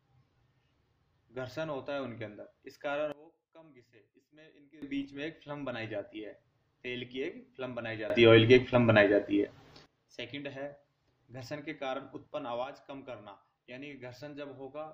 घर्षण होता है उनके अंदर इस कारण वो कम घिसे इसमें इनके बीच में एक फिल्म बनाई जाती है तेल की एक फिल्म बनाई जाती है ऑयल की एक फिल्म बनाई जाती है सेकंड है घर्षण के कारण उत्पन्न आवाज़ कम करना यानी घर्षण जब होगा